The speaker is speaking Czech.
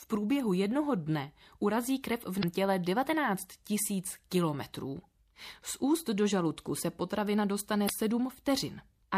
V průběhu jednoho dne urazí krev v těle 19 000 kilometrů. Z úst do žaludku se potravina dostane 7 vteřin a